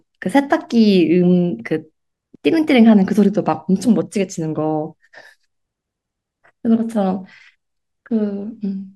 그 세탁기 음, 그 띠링띠링 하는 그 소리도 막 엄청 멋지게 치는 거. 그것처럼 그, 음.